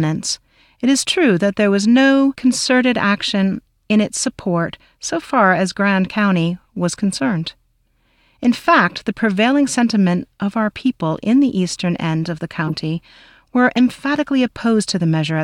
prominence, it is true that there was no concerted action in its support so far as Grand County was concerned. In fact, the prevailing sentiment of our people in the eastern end of the county were emphatically opposed to the measure at